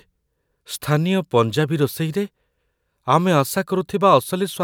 ସ୍ଥାନୀୟ ପଞ୍ଜାବୀ ରୋଷେଇରେ ଆମେ ଆଶା କରୁଥିବା ଅସଲି